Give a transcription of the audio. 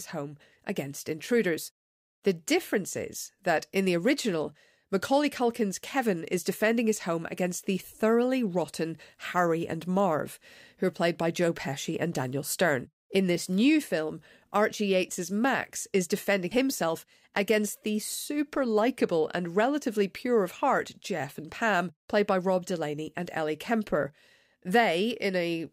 home against intruders. The difference is that in the original, Macaulay Culkin's Kevin is defending his home against the thoroughly rotten Harry and Marv, who are played by Joe Pesci and Daniel Stern. In this new film, Archie Yates's Max is defending himself against the super likable and relatively pure of heart Jeff and Pam, played by Rob Delaney and Ellie Kemper. They, in a